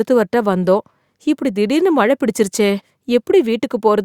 மருத்துவர்ட்ட வந்தோம், இப்படி திடீர்னு மழ பிடிச்சுருச்சே, எப்படி வீட்டுக்குப் போறது?